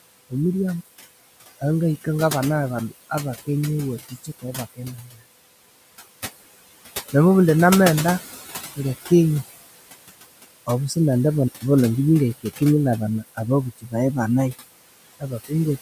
omulyambo ahangahika ngabana habandu abakinyiwathikya kiyi bakindembera namabuwa nama enda kenya obosinendibonabona, ngibya ngahika ekenya inabana ababuthi bayi ibanenyo abakingwathikya